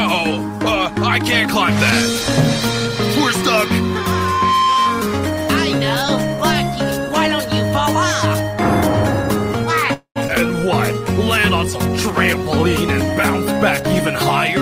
oh, uh, I can't climb that. We're stuck. I know. Lucky, why don't you fall off? What? And what? Land on some trampoline and bounce back even higher?